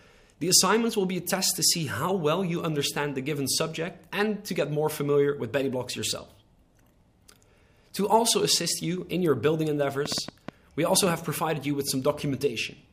The assignments will be a test to see how well you understand the given subject and to get more familiar with Betty Blocks yourself. To also assist you in your building endeavors, we also have provided you with some documentation.